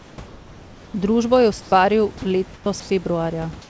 Družbo je ustvaril letos februarja.